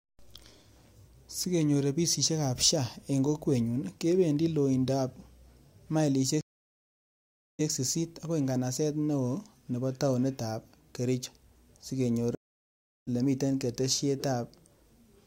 Sikenyor ofisishekab SHA en kokwenyun ii, kebendi loindab mailishek sisit akoi nganaset neo nebo taonitab Kericho. Sikenyor elemiten keteshetab